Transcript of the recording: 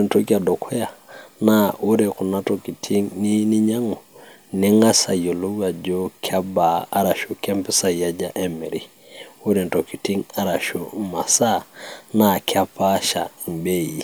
entoki edukuya naa wore kuna tokiting' niyieu ninyang'u ning'as ayiolou ajo kebaa arashu kempisai ajaa wore ntokiting' aashu masaa naa kepasha imbei